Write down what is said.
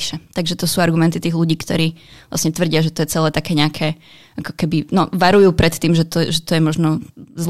Takže to sú argumenty tých ľudí, ktorí vlastne tvrdia, že to je celé také nejaké, ako keby, no, varujú pred tým, že to, že to je možno zlá